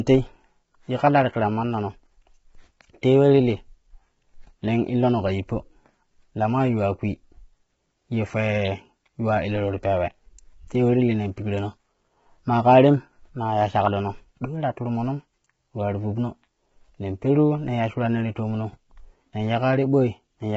ulende ye ka la ti kiran mannano te ule ti li nen illoni ka yippa la maa yuwa kwii, yee fee yuwa elɛro ti peewe te ule ti li nen pikrano maa ƙaa tem ne ta ya shaklono ɗo ulee ta turmonon ule ular vubna nen poru nen ya shuran ye ti toomno nen ya ƙaa te ɓooi nen